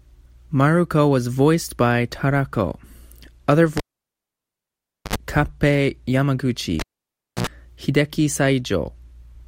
Maruko was voiced by Tarako; other voice Kappei Yamaguchi Hideki Saijo.